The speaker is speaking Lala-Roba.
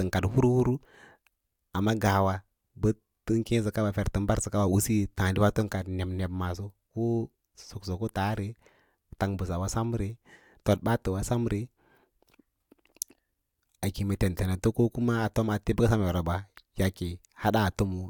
təm kad hur hur amma ngawa u tən tomsiyo ferꞌusu tǎǎdiwa nto ən kad nebneb ko suksoko taare tang mbəsa too baatəwa san ra a kem ten tena ko koma a fom ate bə semyabra yaake hadda fomo